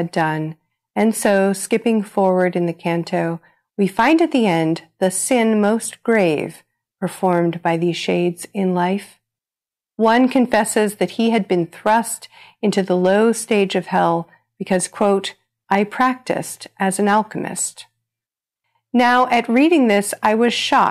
had done, and so, skipping forward in the canto, we find at the end the sin most grave performed by these shades in life. One confesses that he had been thrust into the low stage of hell because, quote, I practiced as an alchemist. Now, at reading this, I was shocked